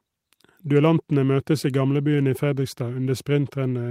Duellantene møtes i Gamlebyen i Fredrikstad under sprintrennet